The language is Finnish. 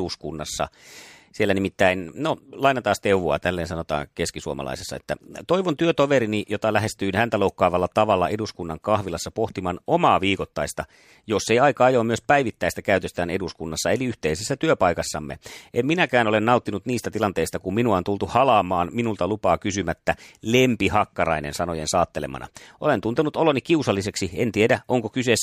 eduskunnassa. Siellä nimittäin, no lainataan Teuvoa, tälleen sanotaan keskisuomalaisessa, että toivon työtoverini, jota lähestyin häntä loukkaavalla tavalla eduskunnan kahvilassa pohtimaan omaa viikoittaista, jos ei aika ajoin myös päivittäistä käytöstään eduskunnassa, eli yhteisessä työpaikassamme. En minäkään ole nauttinut niistä tilanteista, kun minua on tultu halaamaan minulta lupaa kysymättä lempihakkarainen sanojen saattelemana. Olen tuntenut oloni kiusalliseksi, en tiedä onko kyseessä